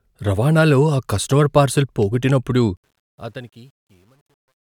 రవాణాలో ఆ customer parcel పోగొట్టినప్పుడు అతనికి ఏమని చెప్పాలో